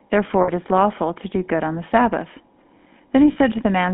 Therefore, it is lawful to do good on the Sabbath. Then he said to the man,